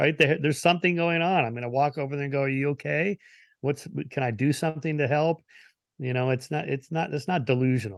right? There, there's something going on. I'm going to walk over there and go, "Are you okay? What's can I do something to help?" You know, it's not it's not it's not delusional.